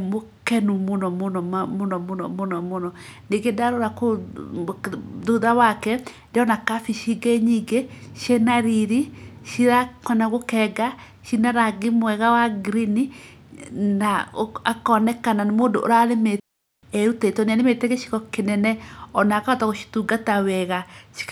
mũkenu mũno. Ningĩ ndarora thutha wake ndĩrona kabici ingĩ nyingĩ, ciĩna riri, cira hana gũkenga, ciĩna rangi mwega wa green, akonekana nĩ mũndũ ũrarĩmĩte erutĩire, tondũ nĩ arĩmĩte gĩcigo kĩnene. Ona akahota gũcitungata wega,